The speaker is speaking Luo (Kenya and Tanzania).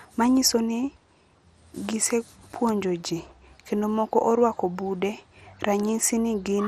Manyiso ni gisepuonjo ji, kendo moko orwako bude, ranyisi ni gin